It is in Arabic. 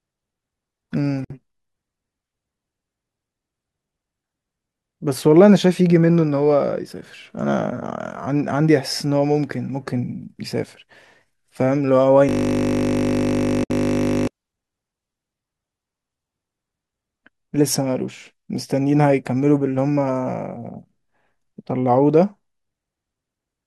امم بس والله انا شايف يجي منه ان هو يسافر انا عن... عندي احساس ان هو ممكن ممكن يسافر فاهم لو واي لسه مالوش مستنيين هيكملوا باللي هم طلعوه ده